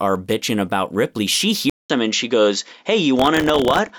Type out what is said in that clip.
are bitching about Ripley, she hears them and she goes, Hey, you want to know what?